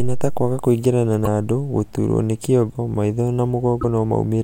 ta kwaga kũingĩrana na andũ ,gũturwo nĩ kĩongo, maitho na mũgongo no maumĩre.